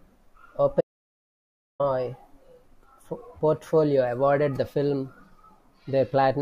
Oppenheim Toy Portfolio awarded the film their platinum